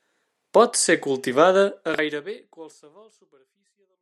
Pot ser cultivada a gairebé qualsevol superfície de